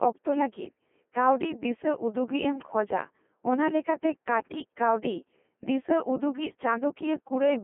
ᱚᱠᱛᱚ ᱞᱟᱹᱜᱤᱫ ᱠᱟᱹᱣᱰᱤ ᱫᱤᱥᱟᱹ ᱩᱫᱩᱜᱤᱡ ᱮᱢ ᱠᱷᱚᱡᱟ, ᱚᱱᱟ ᱞᱮᱠᱟᱛᱮ ᱠᱟᱴᱤᱪ ᱠᱟᱹᱣᱰᱤ ᱫᱤᱥᱟᱹᱩᱫᱩᱜᱤᱡ ᱪᱟᱸᱫᱚᱠᱤᱭᱟᱹ ᱠᱩᱲᱟᱹᱭ